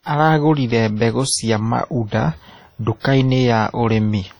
Aragũrire mbegũ cia maunda dũkainĩ ya ũrĩmi.